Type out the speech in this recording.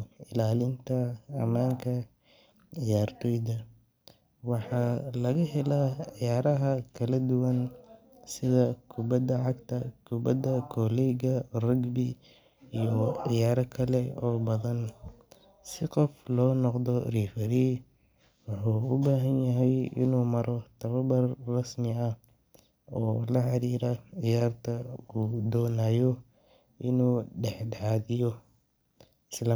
illalinta amaanka ciyaartooda, waxa laga helaa ciyaaraha kala duban sida kubada cagta, kubada koleyga, rugbida iyo ciyaaro kale oo badan, si qofka uu unoqdo referee wuxuu ubahan yahay inu maro tababar rasmi ah oo laxariira ciyarta uu doonayo inu dhaxdhexaadiyo, isla